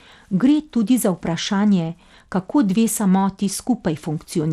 Gre tudi za vprašanje, kako dve samoti skupaj funkcionirata.